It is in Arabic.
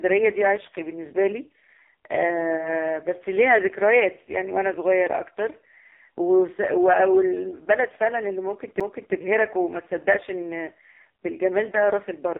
دي عشقي بالنسبة لي آه بس ليها ذكريات يعني وانا صغيرة اكتر وس- و- والبلد فعلا اللي ممكن تبهرك وما تصدقش ان بالجمال ده راس البر